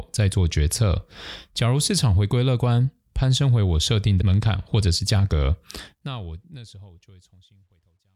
再做决策。假如市场回归乐观。攀升回我设定的门槛或者是价格，那我那时候就会重新回头加